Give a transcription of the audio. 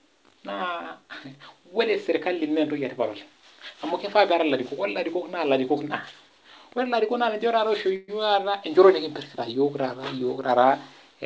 ore sirkali naa enetipat amu kifaa neetae elarikok ore elarikok naa ninche oisho iyiok enjoto nikimpir iyiok taata